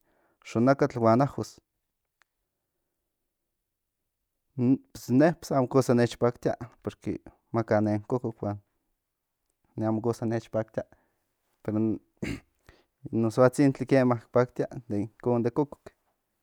xonakatl huan ajo in ne pues amo cosa nech paktia porque maka nen kokok huan ne amo cosa nech paktia pero in no soatzintli kiema paktia inkon de kokok